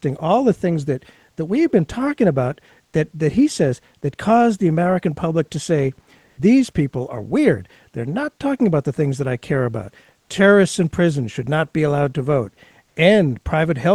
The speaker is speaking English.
all the things that that we've been talking about that, that he says that caused the American public to say, these people are weird. They're not talking about the things that I care about. Terrorists in prison should not be allowed to vote. End private health